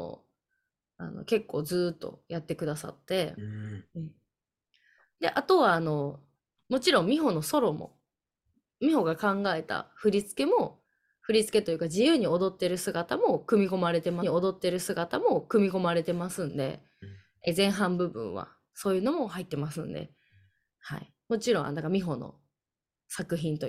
の、あの結構ずっとやってくださって。うん、で、あとは、あの、もちろん美穂のソロも、美穂が考えた振り付けも、振り付けというか自由に踊ってる姿も組み込まれてますんで、うん、え前半部分はそういうのも入ってますんで、はい。もちろん、だから美穂の作品と